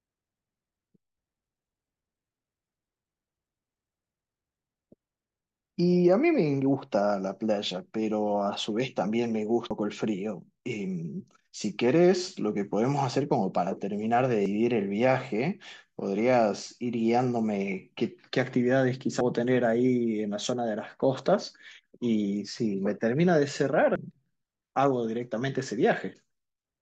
Y a mí me gusta la playa, pero a su vez también me gusta poco el frío. Em, si querés, lo que podemos hacer como para terminar de decidir el viaje, podrías ir guiándome qué, qué actividades quizás puedo tener ahí en la zona de las costas. Y si me termina de cerrar, hago directamente ese viaje.